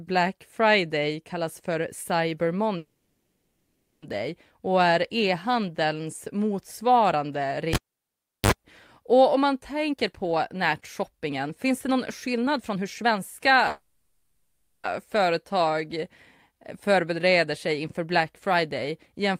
Black Friday kallas för Cyber Monday och är e-handelns motsvarande Och om man tänker på nätshoppingen, finns det någon skillnad från hur svenska företag förbereder sig inför Black Friday i